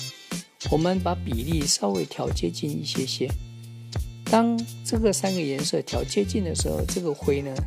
我们把比例稍微调接近一些些。当这个三个颜色调接近的时候，这个灰呢，